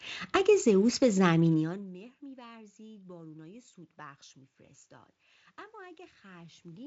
اگه زئوس به زمینیان مهر میورزید بارونای سودبخش میفرستاد اما اگه خشمگین